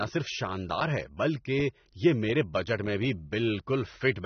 صرف شاندار ہے بلکہ یہ میرے بجٹ میں بھی بالکل فٹ